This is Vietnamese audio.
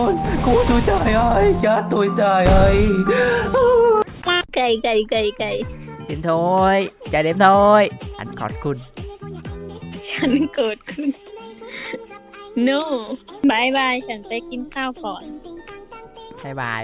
cứu tôi trời ơi chết tôi trời ơi cây cây cây cây điểm thôi chạy điểm thôi anh còn khun anh còn khun no bye bye, bye ฉันไปกินข้าวก่อน bye bye